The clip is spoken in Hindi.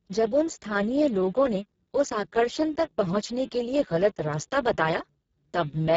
जब उन स्थानीय लोगों ने उस आकर्षण तक पहुंचने के लिए गलत रास्ता बताया तब मैं